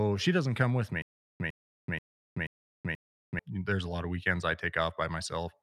she doesn't come with me. There's a lot of weekends I take off by myself,